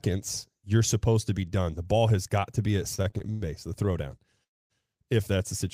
seconds, you're supposed to be done. The ball has got to be at second base, the throwdown, if that's the